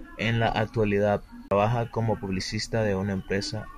En la actualidad, trabaja como publicista de una empresa